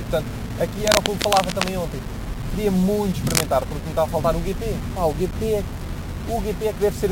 portanto, aqui era o que eu falava também ontem. Queria muito experimentar, porque me está a faltar o GP. Pá, o GP é que, o GP é que deve ser